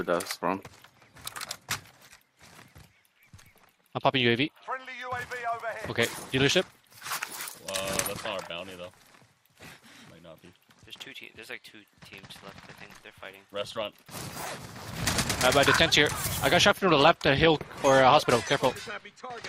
that was from. I'm popping UAV. Friendly UAV overhead. Okay, dealership. Uh, that's not our bounty though. Might not be. There's two teams. There's like two teams left. I think they're fighting. Restaurant. Uh, by the tent here. I got shot from the left. hill or a hospital. Careful.